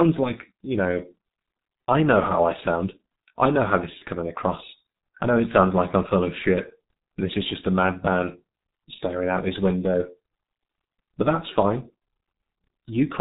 like you know. I know how I sound. I know how this is coming across. I know it sounds like I'm full of shit, and this is just a madman staring out his window. But that's fine you